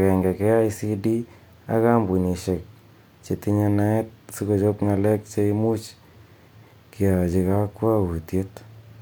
kipangenge KICD ak kambunishek chetinye naet si kochob ng'alek cheimuch keachi kakwoutiet.